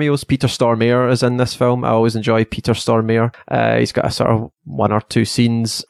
Peter Stormare is in this film. I always enjoy Peter Stormare. Uh, he's got a sort of one or two scenes